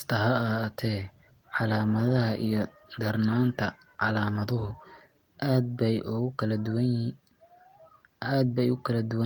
kastaba ha ahaatee, calaamadaha iyo darnaanta calaamaduhu aad bay ugu kala